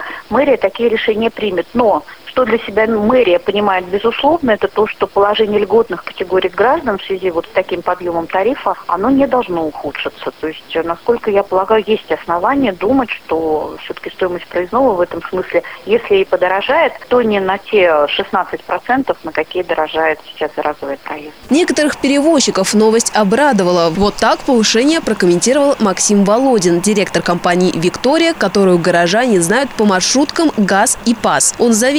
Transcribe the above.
мэрия такие решения примет. Но что для себя мэрия понимает, безусловно, это то, что положение льготных категорий граждан в связи вот с таким подъемом тарифа, оно не должно ухудшиться. То есть, насколько я полагаю, есть основания основания думать, что все-таки стоимость проездного в этом смысле, если и подорожает, то не на те 16%, на какие дорожает сейчас разовый проезд. Некоторых перевозчиков новость обрадовала. Вот так повышение прокомментировал Максим Володин, директор компании «Виктория», которую горожане знают по маршруткам «ГАЗ» и «ПАС». Он заверил,